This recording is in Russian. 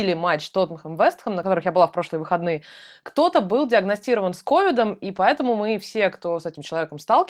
или матч Тоттенхэм-Вестхэм, на которых я была в прошлые выходные, кто-то был диагностирован с ковидом, и поэтому мы все, кто с этим человеком